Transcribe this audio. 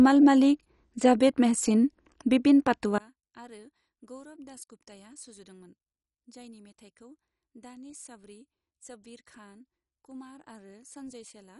अमाल मालिक, जाभेद महसिन, बिपिन पाटवा आरो गौरब दासगुप्ताया सुजुदोंमोन, जायनि मेथाइखौ दानिश साबरी, शब्बीर खान, कुमार आरो सन्जय छेला